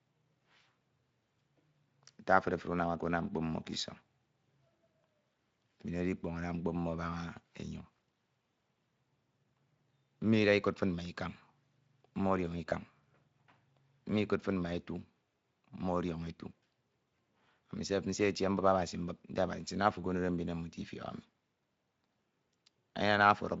Ata efuri efuri unam mbin oko anam mkpo mmo k'isọñ, mmo ida ikud fin ma ikañ, mmo ọdiọñọ ikañ. mmo ikud fin ma ete, mmo ọdiọñọ etu, ani sef nsitetie mbup Abasi ete Abasi nsinam ofo onode mmo uti ifiọk emi, enyene naña afo ọdukde